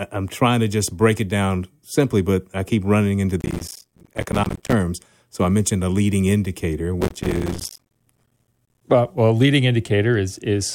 I, am trying to just break it down simply, but I keep running into these economic terms. So I mentioned a leading indicator, which is well, well, leading indicator is is